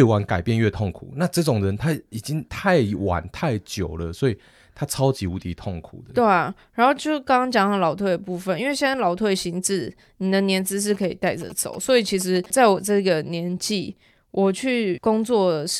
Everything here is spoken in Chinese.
晚改变越痛苦。那这种人他已经太晚太久了，所以。他超级无敌痛苦的。对啊，然后就刚刚讲到老退的部分，因为现在老退行制，你的年资是可以带着走，所以其实在我这个年纪。我去工作的时